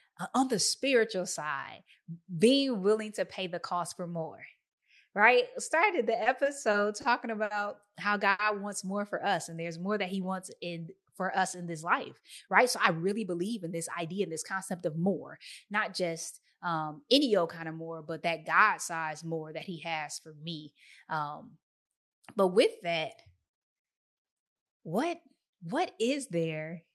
uh, on the spiritual side being willing to pay the cost for more right? Started the episode talking about how God wants more for us and there's more that he wants in for us in this life, right? So I really believe in this idea and this concept of more, not just um, any old kind of more, but that God size more that He has for me. Um, but with that, what what is there